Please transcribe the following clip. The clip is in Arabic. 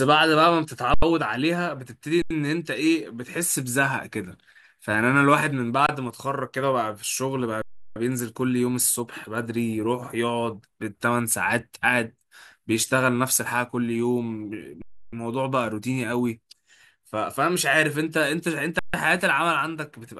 بعد بقى ما بتتعود عليها بتبتدي ان انت ايه بتحس بزهق كده فيعني انا الواحد من بعد ما اتخرج كده بقى في الشغل بقى بينزل كل يوم الصبح بدري يروح يقعد بالثمان ساعات قاعد بيشتغل نفس الحاجة كل يوم الموضوع بقى روتيني قوي ف... فانا مش عارف انت انت انت حياة العمل عندك بتبقى